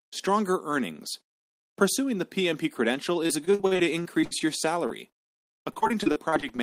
Stronger earnings. Pursuing the PMP credential is a good way to increase your salary. According to the Project